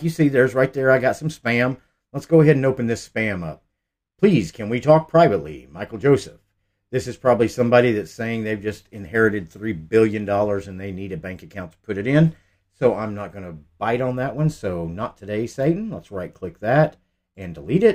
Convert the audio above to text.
you see, there's right there, I got some spam. Let's go ahead and open this spam up. Please, can we talk privately? Michael Joseph. This is probably somebody that's saying they've just inherited $3 billion and they need a bank account to put it in. So I'm not going to bite on that one. So not today, Satan. Let's right click that and delete it.